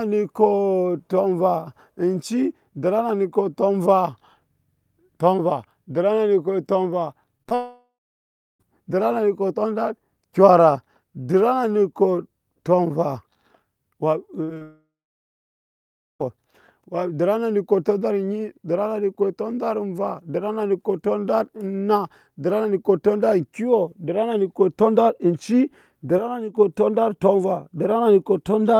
nna